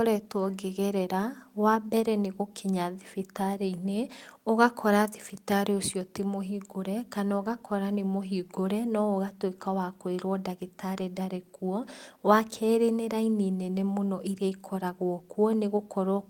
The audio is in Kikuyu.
ngoretwo ngĩgerera, wambere nĩ gũkinya thibitarĩ - inĩ ũgakora thibitarĩ ũcio ti mũhingũre, kana ũgakora nĩ mũhingũre no ũgatwĩka wakwĩrũo ndagĩtarĩ ndarĩ kuo, wakerĩ nĩ raini nene mũno iria ikoragwo kuo, nĩ gũkorwo